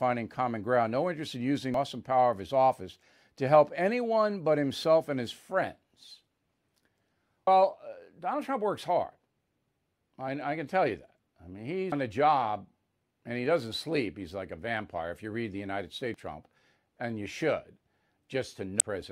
finding common ground, no interest in using awesome power of his office to help anyone but himself and his friends. Well, uh, Donald Trump works hard. I, I can tell you that. I mean, he's on the job and he doesn't sleep. He's like a vampire if you read The United States of Trump, and you should just to know president